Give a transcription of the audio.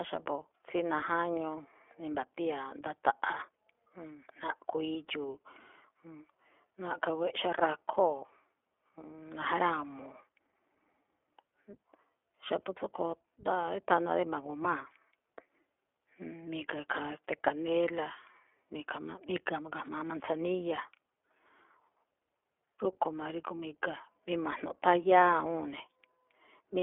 xa̱bo̱ tsí najáñuu, ni̱mba̱tíya̱a̱ꞌ ndata̱ꞌa̱, naꞌkho̱ idxu̱u̱, na̱ꞌkha̱ weꞌxa rakhóo̱, najrámu̱u̱ꞌ. Xa̱bo̱ tsúꞌkho̱, nda̱a̱ rí thana rí ma̱gu̱maa̱, mi̱ga̱ khaa canela ika̱-mi̱ga̱ ga̱jma̱á manzanilla, rúꞌkho̱ ma̱rigu mi̱ga̱, mí ma̱jno̱ꞌ tháan yáá awúun ne̱, mí